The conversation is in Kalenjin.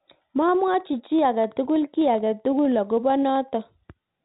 mamwochi chii age tugul ky age tugul akobo noto